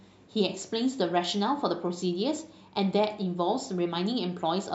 he explains the rationale for the procedures and that involves reminding employees